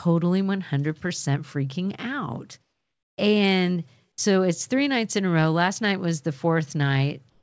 totally 100% freaking out. And so it's three nights in a row. Last night was the fourth night.